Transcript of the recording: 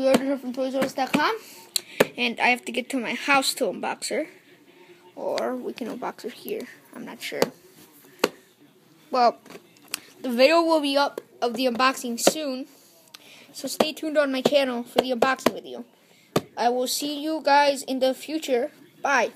ordered her from ToysRUs.com, and I have to get to my house to unbox her, or we can unbox her here. I'm not sure. Well. The video will be up of the unboxing soon. So stay tuned on my channel for the unboxing video. I will see you guys in the future. Bye.